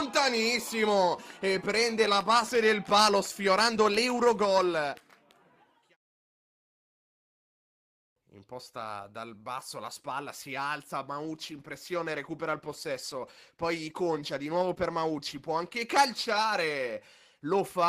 lontanissimo e prende la base del palo sfiorando l'Eurogol. Imposta dal basso, la spalla si alza, Maucci in pressione, recupera il possesso, poi Concia di nuovo per Maucci, può anche calciare! Lo fa